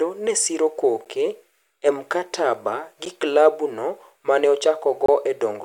ne siro koke e mkataba gi klabu ne maneochako go endongruok